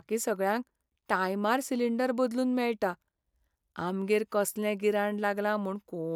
बाकी सगळ्यांक टायमार सिलींडर बदलून मेळटा, आमगेर कसलें गिराण लागलां म्हूण कोण